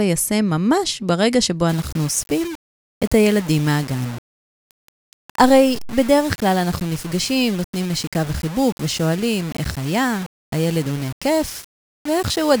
ליישם ממש ברגע שבו אנחנו אוספים את הילדים מהגן. הרי בדרך כלל אנחנו נפגשים, נותנים נשיקה וחיבוק ושואלים איך היה, הילד עונה כיף, ואיכשהו